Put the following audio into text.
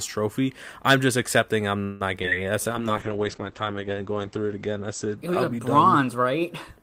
trophy, I'm just accepting I'm not getting it. I said I'm not gonna waste my time again going through it again. I said it was I'll a be bronze, done. right?